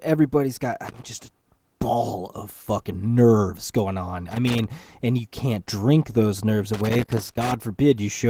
Everybody's got, I mean, just a ball of fucking nerves going on. I mean, and you can't drink those nerves away because, God forbid, you show